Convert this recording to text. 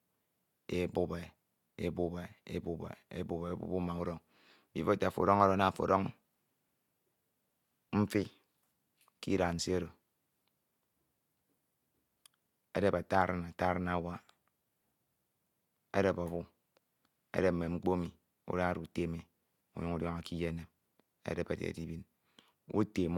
ebup e echop e, ebup e, ebup e, ebup e ebup e, ebup e uma udọñ bifo afo otu ubupe uma mfi k'idak nsie Oro edep ata adin ata adin awake edep ọbu edep mme mkpo emi udade utem e önyuñ ọdiọnọ k'inyenem item e uma enyañ edire k'ikani utem